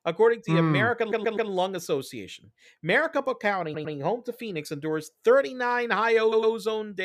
According to the mm. American Lung Association, Maricopa County, home to Phoenix, endures 39 high ozone